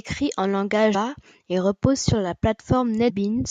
écrit en langage Java et repose sur la plate-forme NetBeans